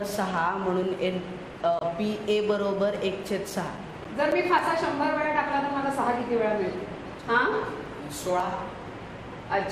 सहा म्हणून N P A बरोबर एक छेद सहा जर मी फासा शंभर वेळा टाकला तर मला सहा किती वेळा मिळतील हा सोळा